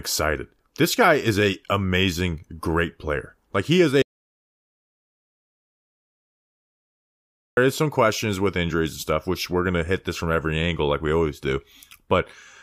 excited. This guy is a amazing, great player. Like he is a is some questions with injuries and stuff, which we're gonna hit this from every angle like we always do. But